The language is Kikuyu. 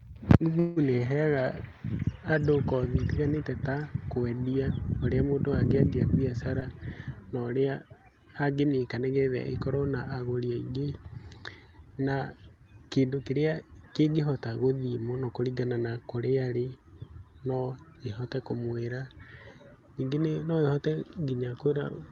Google nĩ ĩheaga andũ kothi itiganĩte ta kwendia, ũrĩa mũndũ angĩendia biacara na ũrĩa angĩmĩka nĩguo ĩkorwo na agũri aingĩ na kĩndũ kĩrĩa kĩngĩhota gũthiĩ mũno kũringana na kũrĩa arĩ no ĩhote kũmwĩra, ningĩ no ĩhote